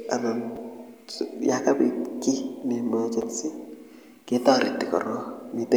anan yo kabit kiy ne emergency ketoreti korok mitei